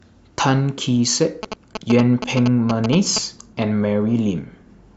Tan Kee Sek Yuen Peng Mcneice and Mary Lim